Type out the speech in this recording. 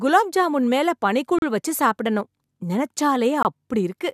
குலாப் ஜாமுன் மேல பனிக்கூழ் வச்சு சாப்பிடணும், நினைச்சாலே அப்படி இருக்கு.